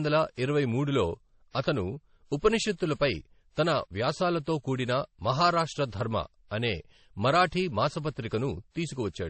వందల ఇరవై మూడులో, అతను ఉపనిషత్తులపై తన వ్యాసాలతో కూడిన మహారాష్ట్ర ధర్మ అనే మరాఠీ మాసపత్రికను తీసుకువచ్చాడు.